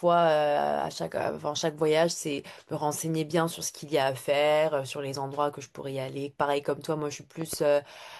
fois, euh, à chaque, euh, enfin, chaque voyage, c'est me renseigner bien sur ce qu'il y a à faire, euh, sur les endroits que je pourrais y aller. Pareil comme toi, moi, je suis plus. euh,